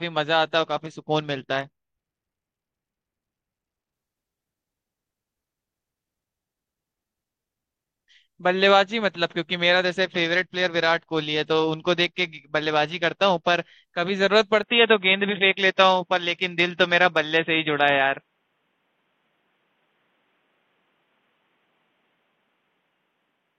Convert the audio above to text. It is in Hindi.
मजा आता है और काफी सुकून मिलता है बल्लेबाजी मतलब क्योंकि मेरा जैसे फेवरेट प्लेयर विराट कोहली है तो उनको देख के बल्लेबाजी करता हूँ पर कभी जरूरत पड़ती है तो गेंद भी फेंक लेता हूँ पर लेकिन दिल तो मेरा बल्ले से ही जुड़ा है यार